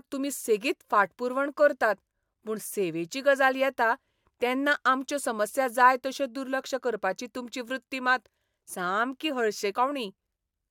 तुमी सेगीत फाटपुरवण करतात पूण सेवेची गजाल येता तेन्ना आमच्यो समस्या जाय तश्यो दुर्लक्ष करपाची तुमची वृत्ती मात सामकी हळशिकावणी.